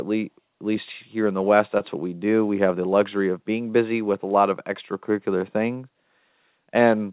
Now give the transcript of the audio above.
least at least here in the West, that's what we do. We have the luxury of being busy with a lot of extracurricular things. And